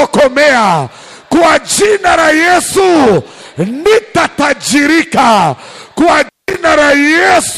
wanatokomea. Kwa jina la Yesu nitatajirika. Kwa jina la Yesu